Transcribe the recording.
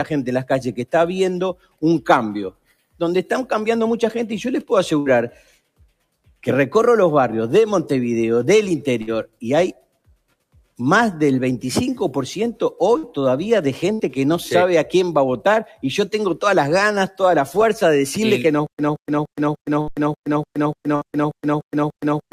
gente en las calles que está viendo un cambio donde están cambiando mucha gente y yo les puedo asegurar que recorro los barrios de Montevideo, del interior, y hay más del 25% hoy todavía de gente que no sabe a quién va a votar y yo tengo todas las ganas, toda la fuerza de decirle que nos